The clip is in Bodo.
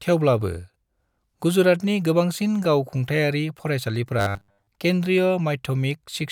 थेवब्लाबो, गुजरातनि गोबांसिन गाव खुंथाइयारि फरायसालिफ्रा केंद्रीय माध्यमिक